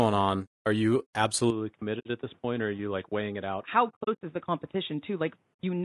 going on? Are you absolutely committed at this point, or are you like weighing it out? How close is the competition to Like you